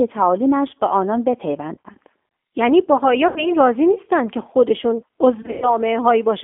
تعالیمش به آنان بپیوندند یعنی بهایا راضی نیستند که خودشون عضو جامعه هایی باشند